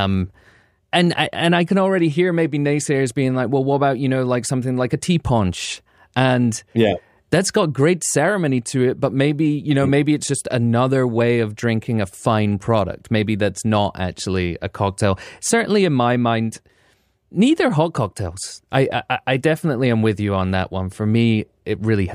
Um, and I, and I can already hear maybe naysayers being like, well, what about you know like something like a tea punch, and yeah, that's got great ceremony to it, but maybe you know mm. maybe it's just another way of drinking a fine product. Maybe that's not actually a cocktail. Certainly in my mind, neither hot cocktails. I, I I definitely am with you on that one. For me, it really